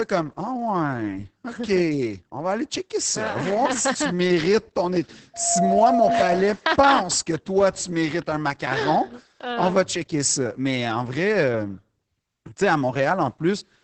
comme Ah ouais, OK, on va aller checker ça, ah. voir si tu mérites ton. Si moi, mon palais pense que toi, tu mérites un macaron, ah. on va checker ça. Mais en vrai, euh, sais, à Montréal, en plus,